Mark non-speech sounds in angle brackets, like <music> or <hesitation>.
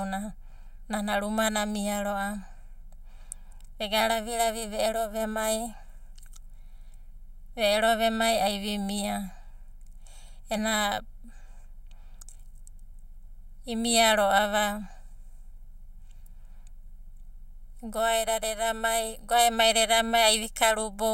abunana. Nana rumanai amia ro'ava. Ega raviravi ve'ero vemai, ve ero vemai ai vimia. Ena <hesitation> imia roa'av goaedada eda mai, goaemaida edamai ai vikaru bou,